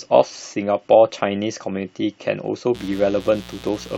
of Singapore's Chinese community can also be relevant to those